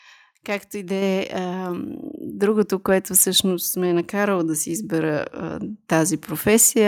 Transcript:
Както и да е, другото, което всъщност ме е накарало да си избера а, тази професия,